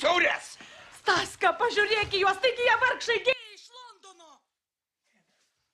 susiaurės. Staska, pažiūrėk į juos, taigi jie vargšai gėjai iš Londono.